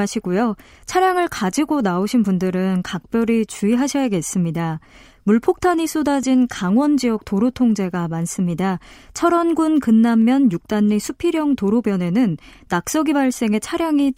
이용하시고요. 차량을 가지고 나오신 분들은 각별히 주의하셔야겠습니다. 물폭탄이 쏟아진 강원 지역 도로 통제가 많습니다. 철원군 근남면 6단리 수필형 도로변에는 낙석이 발생해 차량이